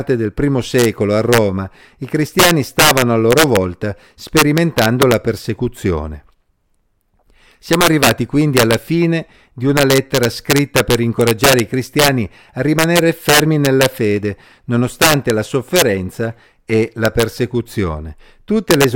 del primo secolo a Roma i cristiani stavano a loro volta sperimentando la persecuzione. Siamo arrivati quindi alla fine di una lettera scritta per incoraggiare i cristiani a rimanere fermi nella fede, nonostante la sofferenza e la persecuzione. Tutte le